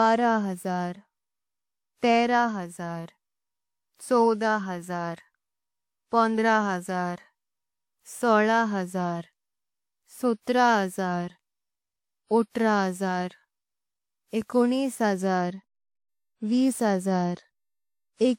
बारा हजार। तेरा हजार, चौदा हजार, पंधरा हजार, सोळा हजार। सतर हजार, अठरा हजार, एकोणीस हजार। वीस हजार,